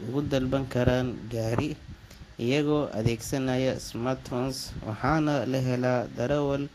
ugu dalban karaan gaari iyagoo adeegsanaya smartphone, waxaana la helaa darawal